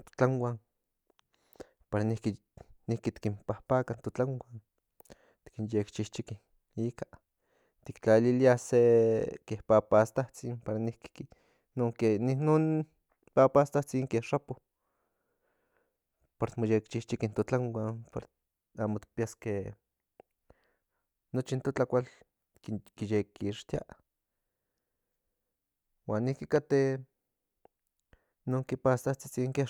tlanhuan para niki ti kin papaka in to tlanhuan ti kin yek chichiki ika tik tlalilia se ke papastatsin para niki ke in non ke niki non papastatsin ke xapo para ti mo yek chichiki in to tlanhuan para nochi tikpiaske nochi in to tlanhuan kin yek kixtia huan niki kate in nokse pastatsitsin ke